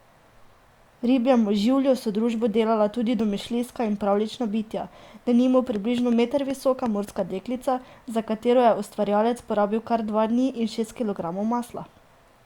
Ribjemu življu so družbo delala tudi domišljijska in pravljična bitja, denimo približno meter visoka morska deklica, za katero je ustvarjalec porabil kar dva dni in šest kilogramov masla!